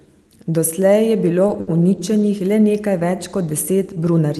Doslej je bilo uničenih le nekaj več kot deset brunaric.